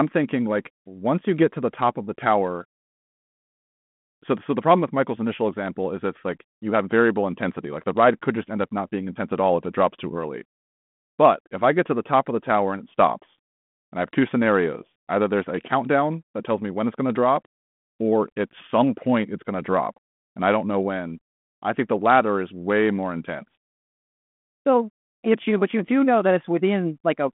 I'm thinking like once you get to the top of the tower, so so the problem with Michael's initial example is it's like you have variable intensity. Like the ride could just end up not being intense at all if it drops too early. But if I get to the top of the tower and it stops, and I have two scenarios, either there's a countdown that tells me when it's going to drop, or at some point it's going to drop. And I don't know when. I think the latter is way more intense. So if you, but you do know that it's within like a